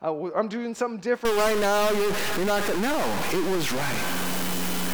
Uh, I'm doing something different right now. You're, you're not going to. No, it was right.